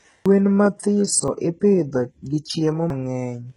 Gwen mmathiso ipidho chiemo mangeny